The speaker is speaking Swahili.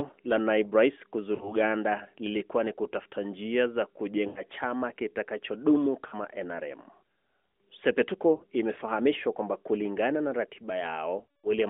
la naibu rais kuzuru Uganda lilikuwa ni kutafuta njia za kujenga chama kitakachodumu kama NRM. Sepetuko imefahamishwa kwamba kulingana na ratiba yao, William